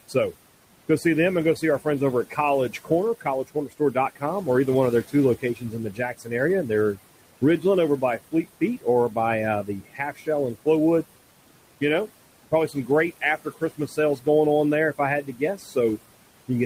So go see them and go see our friends over at College Corner, collegecornerstore.com, or either one of their two locations in the Jackson area. And they're Ridgeland over by Fleet Feet or by uh, the Half Shell in Flowood. You know, probably some great after Christmas sales going on there, if I had to guess. So you can get some